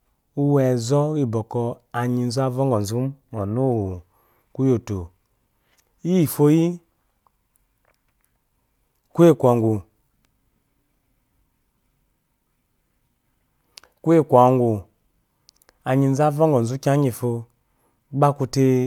enzo iyi bɔkɔ anyi zo a fhongɔzu mu koyi ótó iya foyi fo bga akute